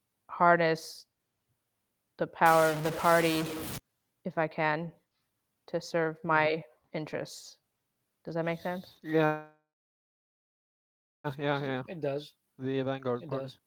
harness the power of the party if I can to serve mm-hmm. my interests. Does that make sense? Yeah, yeah, yeah. It does. The vanguard. It does.